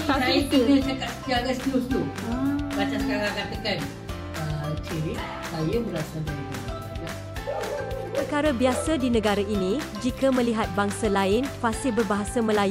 Pasti saya tu dia cakap secara serius tu. Ah. Macam sekarang katakan uh, Cik, saya berasal dari perkara biasa di negara ini jika melihat bangsa lain fasih berbahasa Melayu